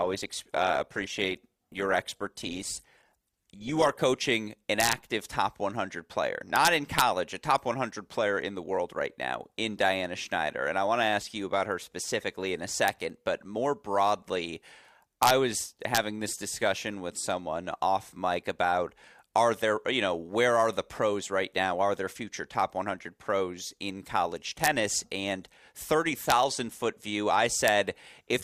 always ex- uh, appreciate your expertise. You are coaching an active top 100 player, not in college, a top 100 player in the world right now, in Diana Shnaider. And I want to ask you about her specifically in a second, but more broadly, I was having this discussion with someone off mic about are there, you know, where are the pros right now? Are there future top 100 pros in college tennis? And 30,000 foot view, I said, if